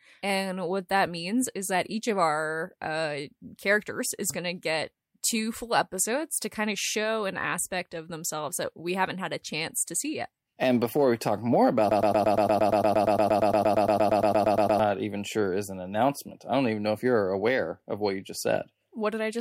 And what that means is that each of our uh, characters is going to get two full episodes to kind of show an aspect of themselves that we haven't had a chance to see yet. And before we talk more about not even sure is an announcement. I don't even know if you're aware of what you just said. What did I